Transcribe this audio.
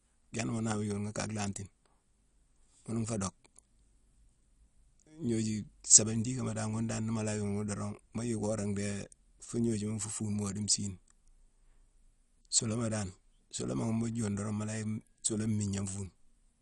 mu naama yuube ghi kaa lhantine, ghune nfé dock. Gnoju sébégne diigama dan ghune dan ni mu laa yuune ghi dorong, mu yick wora ndhéé fuu ignoju yune nfu fuune modu nsiine. Suuluma dan. Suuluma ghune mu juune dorong, mu la yick-m-suulu mmigna nfuune.